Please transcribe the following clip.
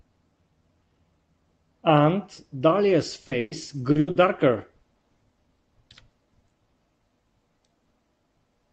Aunt Dahlia's face grew darker.